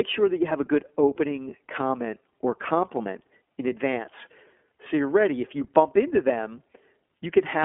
sure that you have a good opening comment or compliment in advance. So, you're ready if you bump into them you can have